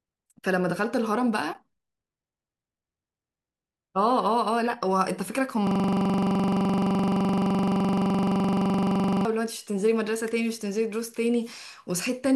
فلما دخلت الهرم بقى اه اه اه لا وانت فكرك هم واللي هو انت مش هتنزلي مدرسه تاني مش هتنزلي دروس تاني وصحيت تاني